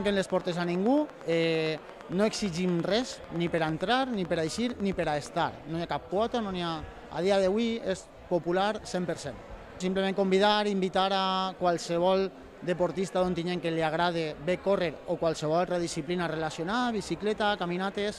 tanquem les portes a ningú, eh, no exigim res, ni per entrar, ni per eixir, ni per a estar. No hi ha cap quota, no hi ha... A dia d'avui és popular 100%. Simplement convidar, invitar a qualsevol deportista d'on tinguem que li agrade bé córrer o qualsevol altra disciplina relacionada, bicicleta, caminates,